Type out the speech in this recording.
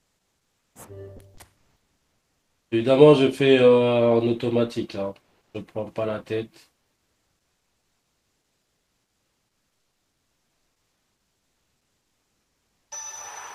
Évidemment, je fais euh, en automatique. Hein. Je ne prends pas la tête.